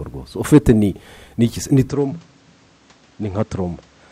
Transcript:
rwose ufite ni ni toroma ni nka toroma